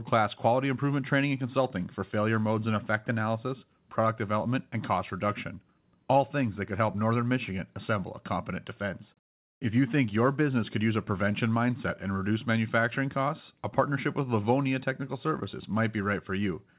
class quality improvement training and consulting for failure modes and effect analysis, product development, and cost reduction. All things that could help Northern Michigan assemble a competent defense. If you think your business could use a prevention mindset and reduce manufacturing costs, a partnership with Livonia Technical Services might be right for you.